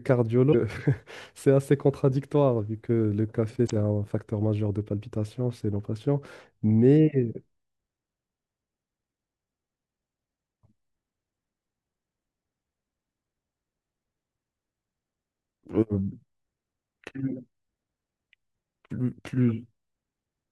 cardiologue, C'est assez contradictoire, vu que le café, c'est un facteur majeur de palpitation, c'est l'opation. Mais euh, plus, plus- plus